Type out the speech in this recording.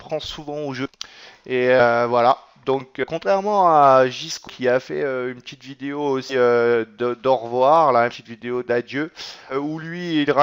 prend souvent au jeu. Et euh, voilà. Donc, euh, contrairement à Gisco qui a fait euh, une petite vidéo aussi d'au revoir, là, une petite vidéo d'adieu, où lui, il